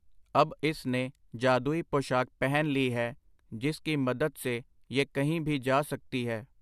ਅਬ ਇਸ ਨੇ ਜਾਦੂਈ ਪੋਸ਼ਾਕ ਪਹਿਨ ਲੀ ਹੈ, ਜਿਸ ਕੀ ਮਦਦ ਸੇ ਯੇ ਕਹੀਂ ਭੀ ਜਾ ਸਕਤੀ ਹੈ.